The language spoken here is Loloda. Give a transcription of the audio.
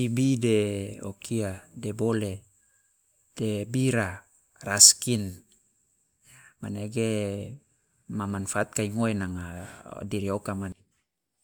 sibi de o kia, bole. De bira, raskin. Manege ma manfaat kai ngoe nanga diri oka manege.